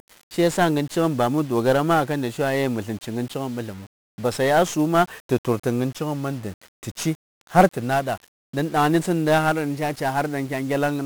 shiyasa gən cighən ba mə dogaran akan da cewa e mə slən ci gən ci:ghən ɓəsləməng. Basayi a su ma tu tə tu:r tə gən ci:ghən mən dən tə ci, har tə na̱ ɗa, don ɗaŋni tsən har ɗaŋ kya gyalngən